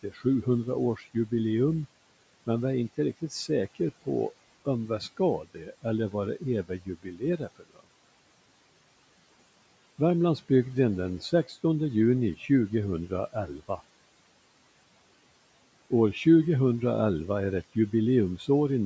700-årsjubileum. Men vi är inte riktigt säkra på om vi ska det eller vad det är vi jubilerar för nu. Värmlandsbygden den 16 juni 2011. År 2011 är ett jubileumsår i